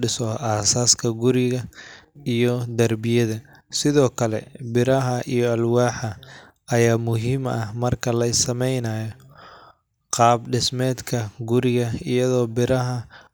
dhiso aasaaska guriga iyo darbiyada. Sidoo kale, biraha iyo alwaaxa ayaa muhiim ah marka la sameynayo qaab-dhismeedka guriga, iyadoo biraha